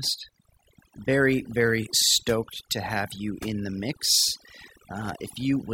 Very, very stoked to have you in the mix. Uh, if you would